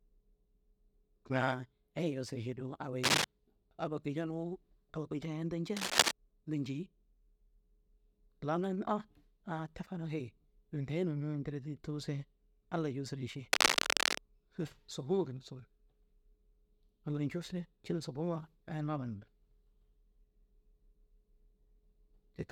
hêi ussu aba yin aba kiñjir noo aba kinjir inda ñee inda ñee yi la anuu inda ah a te fariŋa hêi inda nuu ini tira fî tusee alla jufusure ši subbuuma geenim sôwure alla i jufusure jire subbuuma aya numa ye aba numa ye te